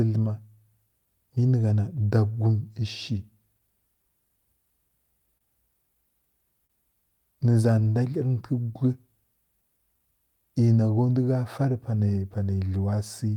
dləna mə ni gha na dogum shi nə za ndadlira tə guri gha far bunə dlew si